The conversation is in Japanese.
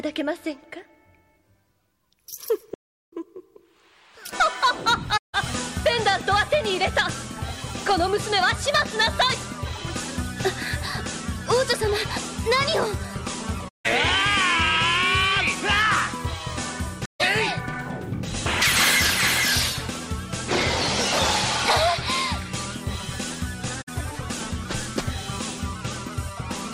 だけませんかペンダントは手に入れたこの娘は始末なさい王女様何を、えー